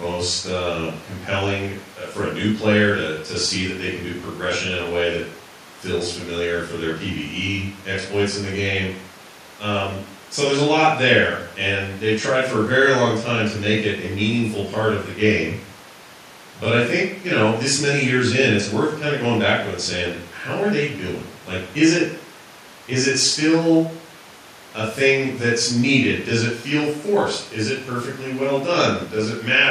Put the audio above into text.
most uh, compelling uh, for a new player to to see that they can do progression in a way that feels familiar for their PVE exploits in the game. Um, so there's a lot there, and they've tried for a very long time to make it a meaningful part of the game. But I think, you know, this many years in, it's worth kind of going back to and saying, how are they doing? Like, is it is it still a thing that's needed? Does it feel forced? Is it perfectly well done? Does it matter?